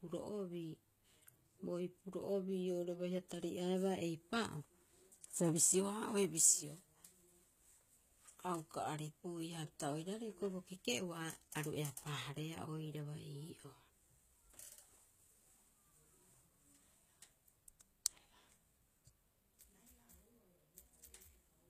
ipuro'oobii, bo ipuro'oobi oo'ore baiha tari'aebaa eipa'oo, sa bisiohaa'ohe bisio a uka aripuia. Hapita oiraarei hioko'i bo keke'oa, aru eapaahreea oiraba ii'oo.